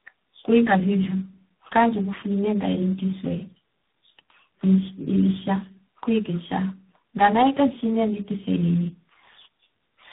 kwiika vivyo kanzu kufuli mienda intiswe winchi ilisha kwiisha ngana eka chimiya nditi seyi